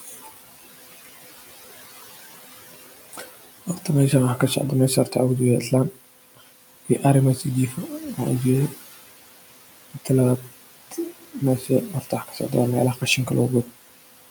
Horta meesha waxaa ka socdo, meesha waxaan uga jeedaa islaan iyo ari meesha jiifto ayaan u jeedaa. Midda labaad, meesha waxaa ka socdaa waa meelaha qashinka lagu guro.